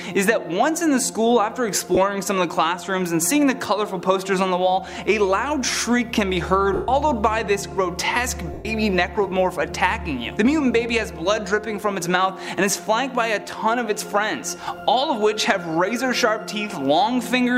is that once in the school, after exploring some of the classrooms and seeing the colorful posters on the wall, a loud shriek can be heard, followed by this grotesque baby necromorph attacking you. The mutant baby has blood dripping from its mouth and is flanked by a ton of its friends, all of which have razor sharp teeth, long fingers